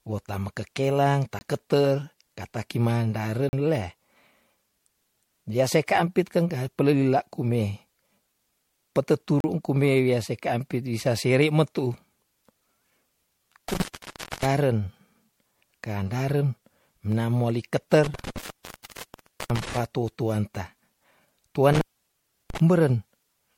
wo ta mekelang takete katakiman daren lea jase ka ampit keng kha pelelila kume pete turu kume wiase ka ampit wisasere metu, daren kan darem namo liketer pa tu tuanta, tu meren